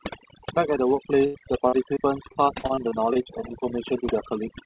back at the workplace the participants pass on the knowledge and information to their colleagues